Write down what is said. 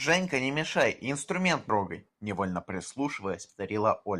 Женька, не мешай и инструмент трогай! – невольно прислушиваясь, повторила